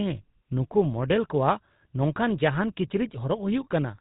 ᱦᱮᱭ ! ᱱᱩᱝᱠᱩ ᱢᱚᱰᱮᱞ ᱠᱚᱣᱟᱜ ᱱᱚᱝᱠᱟ ᱡᱟᱦᱟᱱ ᱠᱤᱪᱨᱤᱡ ᱦᱚᱨᱚᱜ ᱦᱩᱭᱩᱜ ᱠᱟᱱᱟ ᱾